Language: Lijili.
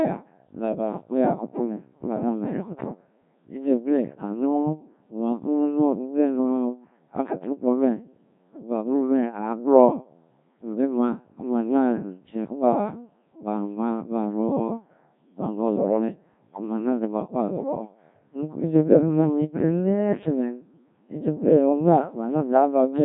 la ba kwaya kuto nnɛ kɔ̄ la na mɛrɛ kukɔ blɛ anɔ nwa kɔ̄ akatrukpomɛ abrɔ kɔ̄ nbɛ ma na icɛ kɔ̄ ban gɔɔ zɔrɔ nnɛ kɔ̄ nna na dɔ bɔ kɔ̄ ba zɔrɔ yɛ blɛkɔ̄ nna ma ipɛrɛ lɛ cɛnɛ, ijɛ blɛ ba na da ava gɛ